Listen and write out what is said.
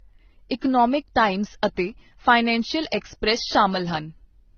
Economic times ਅਤੇ financial express ਸ਼ਾਮਲ ਹਨ।